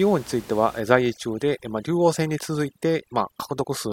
王については在位中で、まあ、竜王戦に続いて、まあ、獲得数